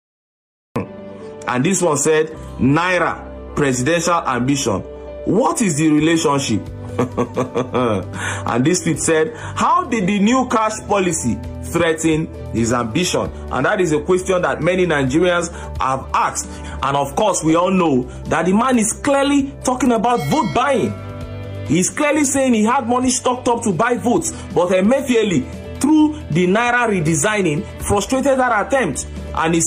And this one said, Naira, presidential ambition. What is the relationship? and this tweet said, How did the new cash policy threaten his ambition? And that is a question that many Nigerians have asked. And of course, we all know that the man is clearly talking about vote buying. He's clearly saying he had money stocked up to buy votes, but Emefiele, through the Naira redesigning, frustrated that attempt and is